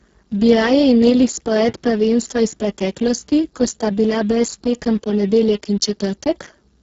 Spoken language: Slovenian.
Bi raje imeli spored prvenstva iz preteklosti, ko sta bila brez tekem ponedeljek in četrtek?